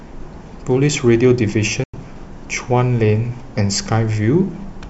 Police Radio Division Chuan Lane and Sky Vue